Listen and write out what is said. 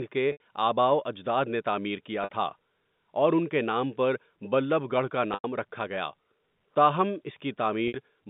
کے آباؤ اجداد نے تعمیر کیا تھا، اور ا نکے نام پر بلب گڑھ کا نام رکھا گیا، تاہم اس کی تعمیر